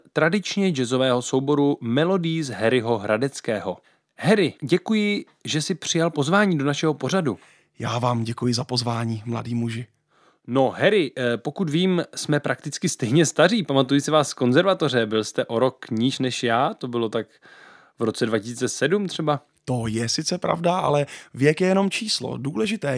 tradičně jazzového souboru Melodies Harryho Hradeckého. Harry, děkuji, že si přijal pozvání do našeho pořadu. Já vám děkuji za pozvání, mladý muži. No, Harry, eh, pokud vím, jsme prakticky stejně staří. Pamatuji si vás z konzervatoře, byl jste o rok níž než já, to bylo tak v roce 2007 třeba. To je sice pravda, ale věk je jenom číslo. Důležité